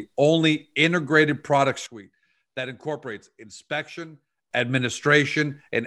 only integrated product suite that incorporates inspection, administration, and